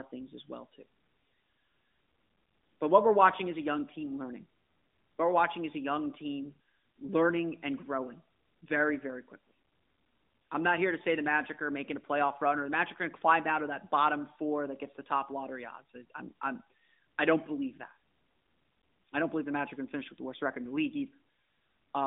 of things as well too. But what we're watching is a young team learning. What we're watching is a young team learning and growing very, very quickly. I'm not here to say the Magic are making a playoff run or the Magic are going to climb out of that bottom four that gets the top lottery odds. I'm, I'm, I don't believe that. I don't believe the Magic can finish with the worst record in the league either.